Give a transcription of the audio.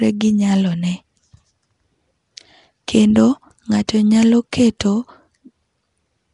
gi nyalo ne. Kendo ng'ato nyalo keto